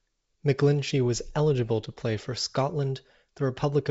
McGlinchey was eligible to play for Scotland, the Republic of